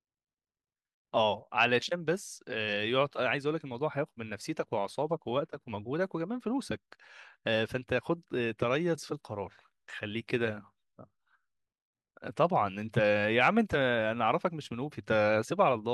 اه علشان بس آه، يقعد أنا عايز اقول لك الموضوع هياخد من نفسيتك واعصابك ووقتك ومجهودك وكمان فلوسك آه، فانت خد آه، تريث في القرار خليك كده طبعا انت يا عم انت انا اعرفك مش منوفي انت سيبها على الله